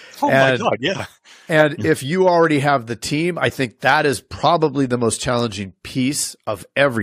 Oh and, my God. Yeah. And if you already have the team, I think that is probably the most challenging piece of